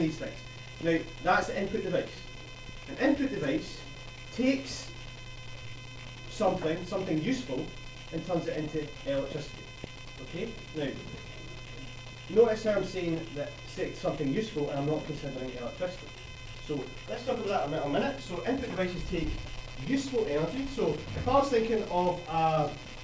these things. Now, that's the input device. An input device takes something, something useful, and turns it into electricity. Okay? Now, Notice how I'm saying that it's something useful and I'm not considering electricity. So let's talk about that in a minute. So input devices take useful energy. So if I was thinking of a